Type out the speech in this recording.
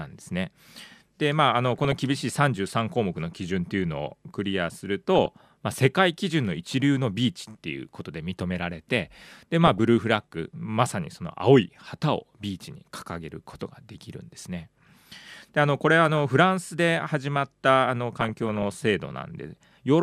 なんですね。でまあ、あのこの厳しい33項目の基準っていうのをクリアすると、まあ、世界基準の一流のビーチっていうことで認められてで、まあ、ブルーフラッグまさにその青い旗をビーチに掲げることができるんですね。であのこれあのフランスで始まったあの環境の制度なんでヨー